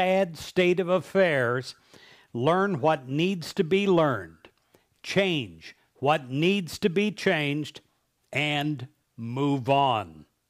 sad state of affairs, learn what needs to be learned, change what needs to be changed, and move on.